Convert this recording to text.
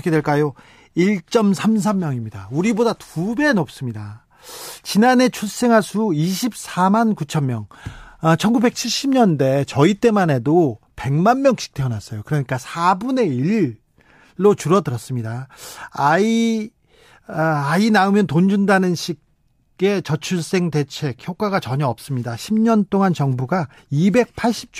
될까요? 1.33명입니다. 우리보다 두 배 높습니다. 지난해 출생아 수 24만 9천 명. 아, 1970년대 저희 때만 해도 100만 명씩 태어났어요. 그러니까 4분의 1로 줄어들었습니다. 아이 아, 아이 낳으면 돈 준다는 식의 저출생 대책 효과가 전혀 없습니다. 10년 동안 정부가 280조